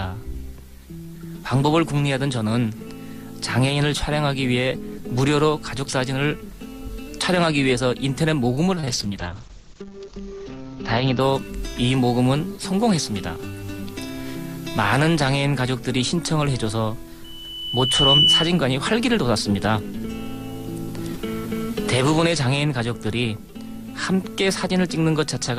방법을 궁리하던 저는 장애인을 촬영하기 위해 무료로 가족 사진을 촬영하기 위해서 인터넷 모금을 하였습니다. 다행히도 이 모금은 성공했습니다. 많은 장애인 가족들이 신청을 해줘서 모처럼 사진관이 활기를 돋았습니다. 대부분의 장애인 가족들이 함께 사진을 찍는 것 자체가